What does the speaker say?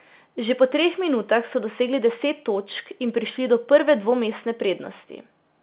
Že po treh minutah so dosegli deset točk in prišli do prve dvomestne prednosti.